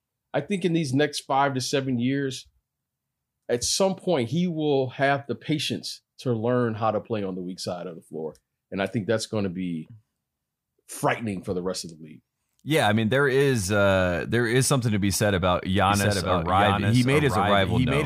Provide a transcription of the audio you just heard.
I think in these next five to seven years, at some point, he will have the patience to learn how to play on the weak side of the floor. And I think that's going to be frightening for the rest of the league. Yeah, I mean there is uh, there is something to be said about Giannis arriving. He made his arrival known,